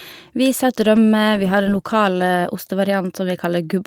Vi setter rømme, vi har en lokal ostevariant som vi kaller